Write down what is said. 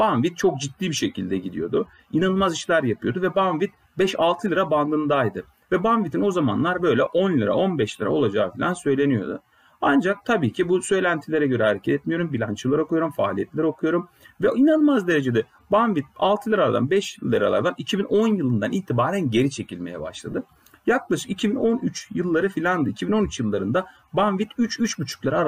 Banvit çok ciddi bir şekilde gidiyordu. İnanılmaz işler yapıyordu ve Banvit 5-6 lira bandındaydı. Ve Banvit'in o zamanlar böyle 10 lira 15 lira olacağı falan söyleniyordu. Ancak tabii ki bu söylentilere göre hareket etmiyorum. Bilançolar okuyorum, faaliyetler okuyorum. Ve inanılmaz derecede Banvit 6 liralardan 5 liralardan 2010 yılından itibaren geri çekilmeye başladı yaklaşık 2013 yılları filandı. 2013 yıllarında bandwidth 3-3,5 lira